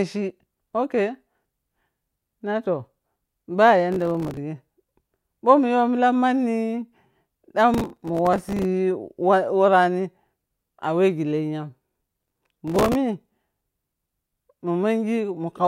kwanchi ok, na toh, ba yadda whe murayi bho muyo milam manni ɗan muwassi wa warani awegi lenyan bomi munmengi mun kau